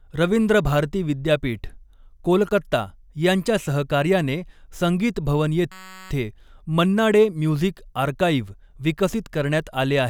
रवींद्र भारती विद्यापीठ, कोलकत्ता यांच्या सहकार्याने संगीत भवन येथे 'मन्ना डे म्युझिक आर्काइव्ह' विकसित करण्यात आले